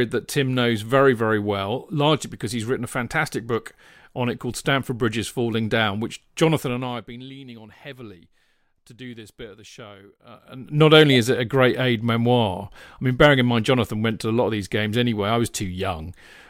that Tim knows very, very well, largely because he's written a fantastic book on it called Stamford Bridges Falling Down, which Jonathan and I have been leaning on heavily to do this bit of the show. Uh, and not only is it a great aid memoir, I mean, bearing in mind Jonathan went to a lot of these games anyway, I was too young.